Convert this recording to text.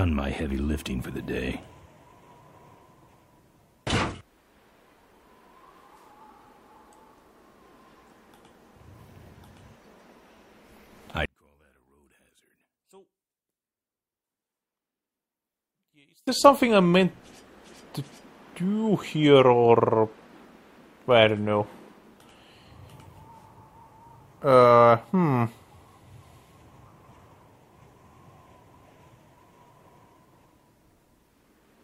my heavy lifting for the day. I'd call that a road hazard. So... Yeah, is there something I meant to do here or... I don't know. Uh, hmm...